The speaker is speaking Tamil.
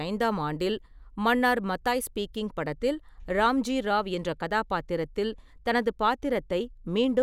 ஐந்தாம் ஆண்டில், மன்னார் மத்தாய் ஸ்பீக்கிங் படத்தில் ராம்ஜி ராவ் என்ற கதாபாத்திரத்தில் தனது பாத்திரத்தை மீண்டும்